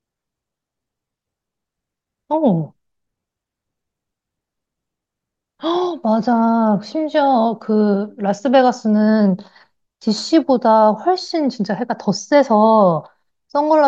어, 어, 맞아. 심지어 그 라스베가스는 DC보다 훨씬 진짜 해가 더 세서